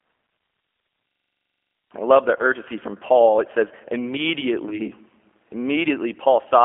I love the urgency from Paul. It says, immediately, immediately, Paul sought